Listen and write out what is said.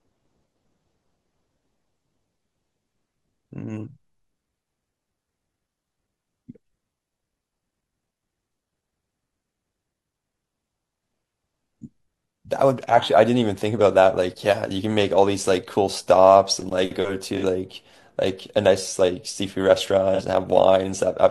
Mm. That would actually, I didn't even think about that. Like, yeah, you can make all these like cool stops and like go to like like a nice like seafood restaurant and have wine and stuff